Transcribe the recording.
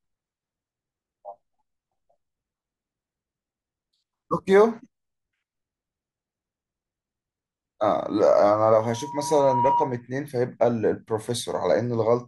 طوكيو آه لا انا لو هشوف مثلا رقم اتنين فيبقى ال- البروفيسور على ان الغلطة